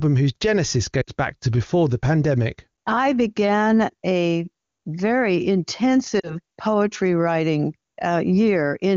album whose genesis goes back to before the pandemic. I began a very intensive poetry writing uh, year in,